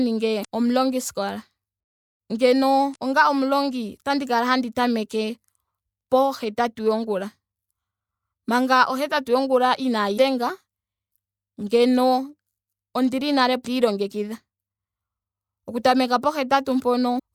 ninge omulongiskola. Ngeno onga omulongi. otandi kala handi tameke pohetatu yongula. Manga ohetatu yongula inaayi dhenga ngeno ondili nale tandi ilongekidha. Okutameka pohetatu mpono